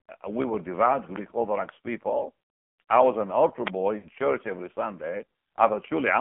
Uh, we were devout Greek Orthodox people. I was an altar boy church every Sunday. I thought, surely I'm